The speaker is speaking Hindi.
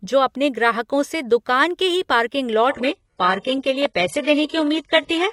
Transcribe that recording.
जो अपने ग्राहकों से दुकान के ही पार्किंग लॉट में पार्किंग के लिए पैसे देने की उम्मीद करती है!